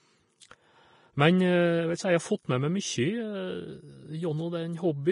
Men jeg vil si jeg har fått med meg mye gjennom den hobbyen.